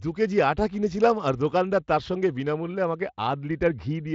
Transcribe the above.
দু'কেজি আটা কিনেছিলাম, আর দোকানদার তার সঙ্গে বিনামূল্যে আমাকে আধ লিটার ঘি